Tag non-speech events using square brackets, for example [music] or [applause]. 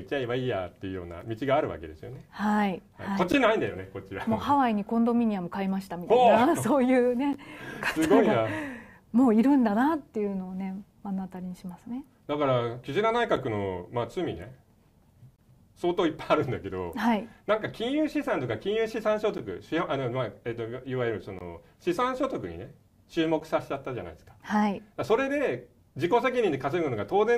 行っちゃえばいいやっていうような道があるわけですよね。はい、はい、こっちないんだよねこちら。もうハワイにコンドミニアム買いましたみたいなそういうね [laughs] すごいなもういるんだなっていうのをね目の当たりにしますね。だから岸田内閣のまあ罪ね相当いっぱいあるんだけど、はい、なんか金融資産とか金融資産所得あの、まあえっと、いわゆるその資産所得にね注目させちゃったじゃないですか。はい、それで自己責任で稼ぐのが当然